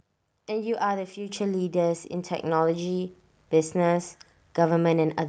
and you are the future leaders in technology business government and other